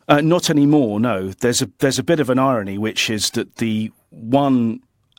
Uh, not anymore, no. There's a, there's a bit of an irony, which is that the one